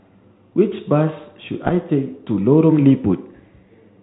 which bus should I take to Lorong Liput